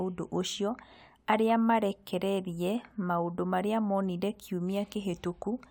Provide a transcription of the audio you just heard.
ũndũ ũcio arĩa marekererie maũndu marĩa moonire kiumia kĩhĩtũku,